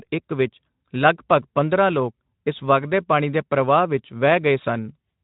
ਵਿੱਚ ਲਗਭਗ 15 ਲੋਕ ਇਸ ਵਗਦੇ ਪਾਣੀ ਦੇ ਪ੍ਰਵਾਹ ਵਿੱਚ ਵਹਿ ਗਏ ਸਨ।